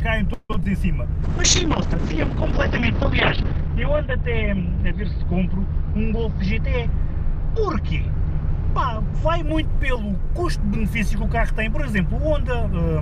caem todos em cima. Mas sim, malta, via-me completamente. Aliás, eu ando até hum, a ver se compro um Golf GTE. Porquê? Pá, vai muito pelo custo-benefício que o carro tem. Por exemplo, o Honda,